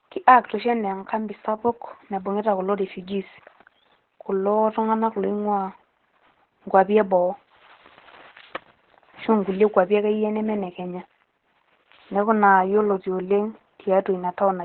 ki act oshi anaa e campi sapuk naibungita kulo refugees kulo tunganak loingwaa kwapi e boo ashua nkulie kwapi akeyie neme ine Kenya .niaku ina yioloti oleng tiatua ina town naji